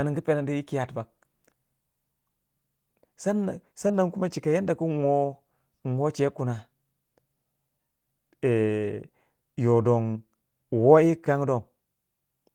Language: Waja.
ningu pelandi yi kiya tubak. sannan sannan kuma chika yadaku nwo nwo che kuna yoh don, woyikan don